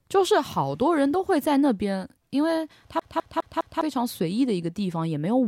就是好多人都会在那边。因为他非常随意的一个地方，也没有